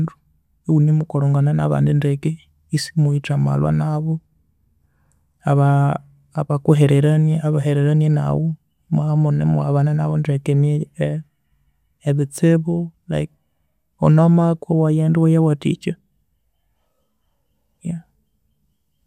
ewunemukolhangana nabandi ndeke isuwithe amalhwa nabu aba- abukehererenie abahererenie naghu emwabya emunemughabana nabu ndeke ne- ebistibu like ono amakwa ewande ewayawathikya.